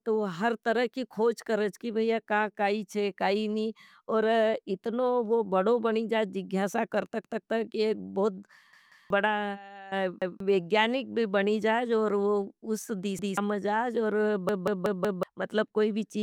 तो हर तरह की खोच करेज, कि भीया का काई छे काईनी। और इतनी वो बड़ो बनी जाएँ जिग्ञासा करतकर त। ही भोध बड़ा वेग्जानीख भी बनी जाएँ और वो उस दीशा में जाएँ। और बड़ी-बड़ी तो मतलब कोई भी